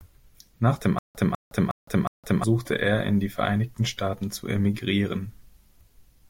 Nach dem versuchte er in die Vereinigten Staaten zu emigrieren.